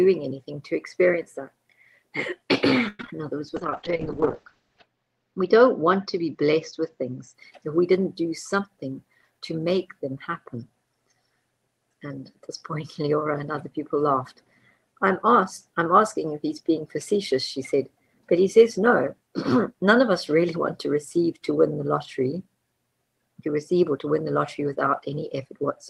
doing anything to experience that. in other words, without doing the work. We don't want to be blessed with things if we didn't do something to make them happen. And at this point, Leora and other people laughed. I'm asked, I'm asking if he's being facetious, she said. But he says no. None of us really want to receive to win the lottery, to receive or to win the lottery without any effort